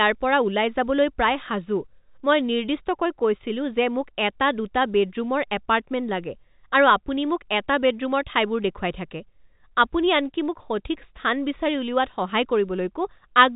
ইয়াৰ পৰা ওলাই যাবলৈ প্ৰায় সাজু। মই নিৰ্দিষ্টকৈ কৈছিলো যে মোক এটা দুটা বেডৰুমৰ এপাৰ্টমেণ্ট লাগে আৰু আপুনি মোক এটা বেডৰুমৰ ঠাইবোৰ দেখুৱাই থাকে। আপুনি আনকি মোক সঠিক স্থান বিচাৰি উলিওৱাত সহায় কৰিবলৈকো